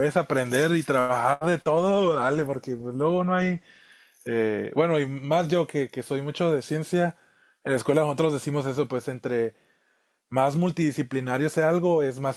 puedes aprender y trabajar de todo, dale, porque pues, luego no hay, eh, bueno, y más yo que, que soy mucho de ciencia, en la escuela nosotros decimos eso, pues entre más multidisciplinario sea algo, es más